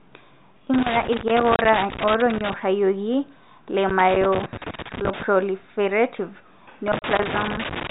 ingura ilkeek otonyorayioki le Myeloproliferative Neoplasms